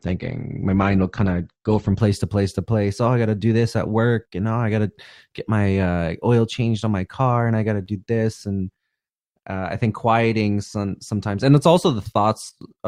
thinking my mind will kind of go from place to place to place. Oh, I got to do this at work and now oh, I got to get my uh, oil changed on my car and I got to do this and uh, I think quieting some, sometimes and it's also the thoughts